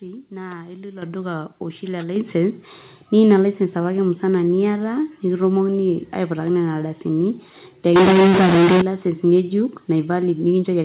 naa ilo iloduka oshi le licence niya ina licence apake musana niyata, nikitumoki aiputaki nena ardasini, peee kintaikini taata enkae licence ngejuk naibalie nikinchori